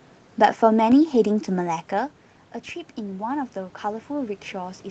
but for many heading to Malacca a trip in one of the colourful rickshaws is all